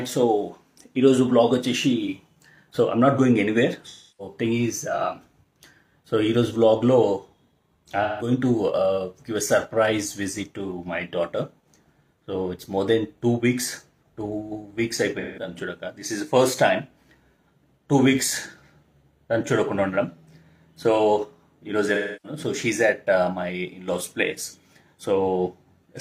so it was a vlog. So I'm not going anywhere. thing is, uh, so it was vlog low. I'm going to uh, give a surprise visit to my daughter. So it's more than two weeks. Two weeks I went to This is the first time. Two weeks. So it was So she's at uh, my in-laws place. So